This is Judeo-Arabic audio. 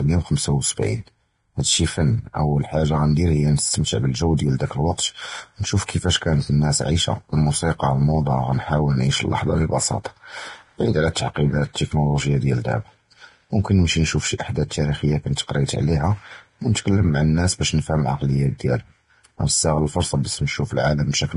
וְחַמְסִין וְסַבְּעָה, הַדִּי שִי פֵן, אוּל חַאגָה גַאנְדִיר הִי נִסְתַמְתְע בְּג'וּ דִיַּל דָּאקּ אִל-וַקְתּ וְנִשּוּף כִּיפַאש קִאנְת נַאס עַאִישָה אִל-מוּסִיקָא, אִל-מוּדָא גַאנְחַאוּל נִעַיֵּש אִל-לַחְזָה בְּבְּסִיטַּה, בְּעִיד עַלַהָא אִל-תַּעְקִידַאת אִל-טֶכְנוֹלוֹגִיָּה דִיַּל דַּאבָּא, מֻמְכִּן נִמְשִּי נִשּוּף שִי אִחְדַاث תַּארִיחִיָּה קִנְת קְרֵית עַלַהוּם, וְנִתְכַּלְם עִם נַאס בַּשּׁ נִפְהֵם אִל-עַקְלִיָּאת דִיַּלְהוּם, וְנִסְתַעְמֵל אִל-פְרְסָה בַּשּׁ נִשּוּף אִל-עָלַם בִּשְקֶל